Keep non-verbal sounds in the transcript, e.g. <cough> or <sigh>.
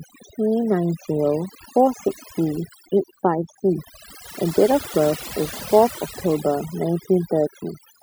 IS T nine Zero four six three <noise> eight five C and Date of birth IS Fourth October nineteen thirty